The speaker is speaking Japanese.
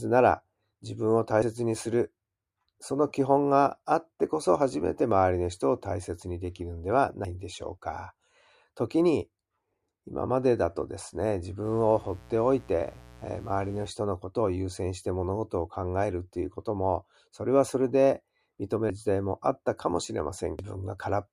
ぜなら、自分を大切にする、その基本があってこそ初めて周りの人を大切にできるんではないんでしょうか。時に、今までだとですね、自分を放っておいて、え周りの人のことを優先して物事を考えるっていうことも、それはそれで認め時代もあったかもしれません自分が空っ